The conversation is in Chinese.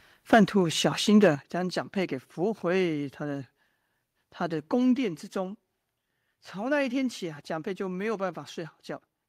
范兔小心的将蒋佩给扶回他的他的宫殿之中。从那一天起啊，蒋佩就没有办法睡好觉。